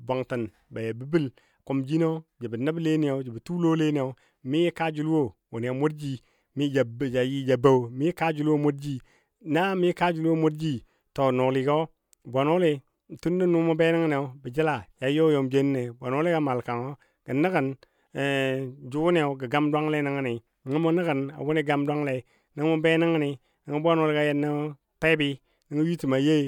bwangtən ba ja bou bəl kʊm jinɔ jəbɔ nəb leniyo, jəbɔ tuu lɔ leniyo mi kaa jəl wo wʊnɨ a mʊrji ja yɨ ja bou mi kaa jəl wo a mʊrji na mi kaa jəl wo a mʊrji to nɔɔligo bwenɔli tunda nʊ mʊ benan, bə jəla ya ja yɔ yɔm jenole, bwenɔligo mal kang jə nəgən jʊ wʊnɨ gə gam dwangle nəngəni, nəngo mʊ nə gən a wʊni gam dwanglei, nəngɔ mʊ be nəngəni nəngɔ bwenɔligo yɔ ŋ tɛbi. Nəngo yutəma youi